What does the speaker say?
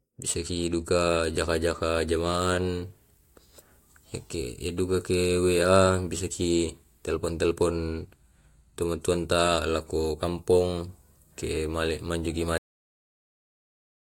Bisa ki duka jaka jaka jamaan, eke e duka ke wa bisaki telpon telpon tomatoanta lao ke kampong, ke male manjoki